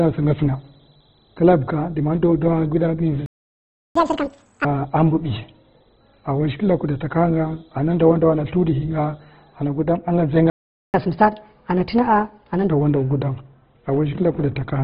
asa ngatsnga kla buka diman daw dawa viziyabinsata a mbib a wai zhikle dakwa datahanga an ndawa ndawa ana sluwud hinga'a nga nzainga a na ndawa ndawa gudu awai zhikle a goda takahanga